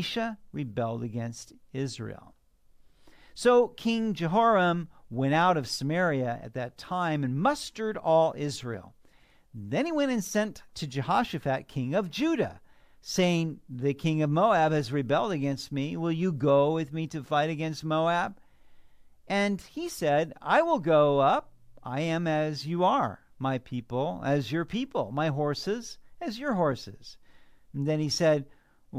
Mesha rebelled against Israel. So King Jehoram went out of Samaria at that time and mustered all Israel. Then he went and sent to Jehoshaphat, king of Judah, saying, The king of Moab has rebelled against me. Will you go with me to fight against Moab? And he said, I will go up. I am as you are, my people, as your people, my horses, as your horses. And then he said,